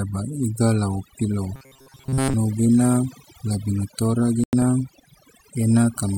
iga lao pilo, mano gena labino tora gena ena kama